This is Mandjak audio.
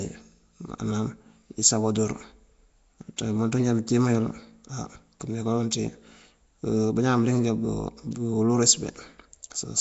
kasabador, imënţ yun kak á anjá tíima yël këmee kaloŋ ţí bañaan bëliyëng buwël resëpe.